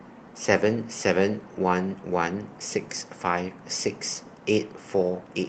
seven seven one one six five six eight four eight